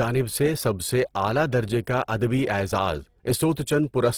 جانب سے سب سے اعلیٰ درجے کا ادبی اعزاز ایژوتچن